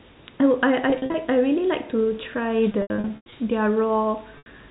I would I I like I really like to try the their raw